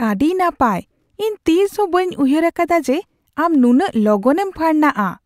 ᱟᱹᱰᱤ ᱱᱟᱯᱟᱭ ! ᱤᱧ ᱛᱤᱥᱦᱚᱸ ᱵᱟᱹᱧ ᱩᱭᱦᱟᱹᱨ ᱟᱠᱟᱫᱟ ᱡᱮ ᱟᱢ ᱱᱩᱱᱟᱹᱜ ᱞᱚᱜᱚᱱᱮᱢ ᱯᱷᱟᱨᱱᱟᱜᱼᱟ ᱾